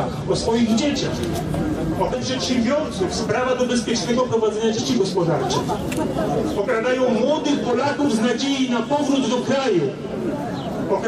o swoich dzieciach. przedsiębiorców z prawa do bezpiecznego prowadzenia działalności gospodarczej. Okradają młodych Polaków z nadziei na powrót do kraju,